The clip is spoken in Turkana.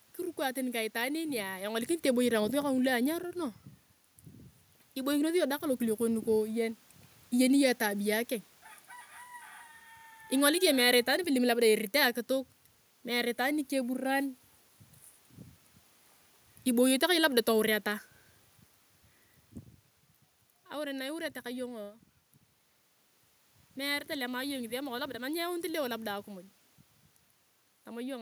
kirukaang tani ka itaan enia engolikinit a yong eboyer angitunga kangulua nyeruno iboikinosi iyong etang ka lokiliokoa nikoyen iyeni iyong etabiya keng ingolik iyong meerete itaan labda ni irit akituk mere itaan nikeburan iboyete ka iyong labda toureta aurere naureta ka iyong’oo mere tolema iyong ngesi emokos labda nyeyaunit leo labda akimuj tama